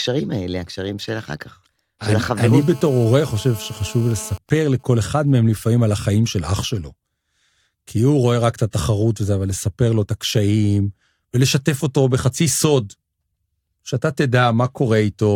הקשרים האלה, הקשרים של אחר כך, אני, של החברות. אני בתור הורה חושב שחשוב לספר לכל אחד מהם לפעמים על החיים של אח שלו. כי הוא רואה רק את התחרות וזה, אבל לספר לו את הקשיים, ולשתף אותו בחצי סוד, שאתה תדע מה קורה איתו,